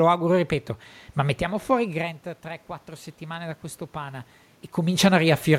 auguro, ripeto, ma mettiamo fuori Grant 3-4 settimane da questo pana e cominciano a riaffiorare